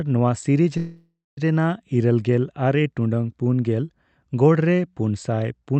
ᱱᱚᱣᱟ ᱥᱤᱨᱤᱡ ᱨᱮᱱᱟᱜ ᱤᱨᱟᱹᱞ ᱜᱮᱞ ᱟᱨᱮ ᱴᱩᱰᱟᱹᱜ ᱯᱩᱱ ᱜᱮᱞ ᱜᱚᱲᱨᱮ ᱯᱩᱱᱥᱟᱭ